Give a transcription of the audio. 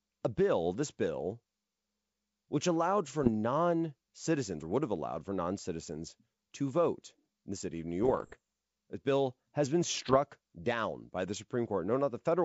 a bill, this bill, which allowed for non citizens, or would have allowed for non citizens, to vote in the city of New York. This bill has been struck down by the Supreme Court. No, not the federal